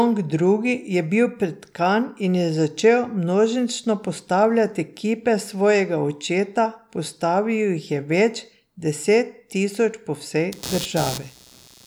Il je bil pretkan in je začel množično postavljati kipe svojega očeta, postavil jih je več deset tisoč po vsej državi.